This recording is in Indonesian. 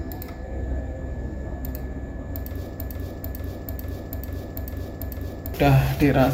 sudah dirasa